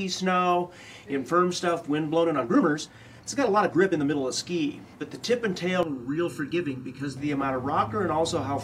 snow, in firm stuff, wind blown, and on groomers, it's got a lot of grip in the middle of the ski, but the tip and tail real forgiving because of the amount of rocker and also how